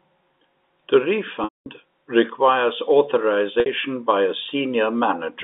The refund requires authorization by a senior manager.